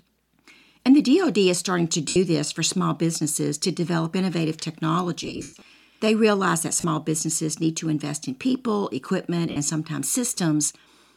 And the DoD is starting to do this for small businesses to develop innovative technologies. They realize that small businesses need to invest in people, equipment, and sometimes systems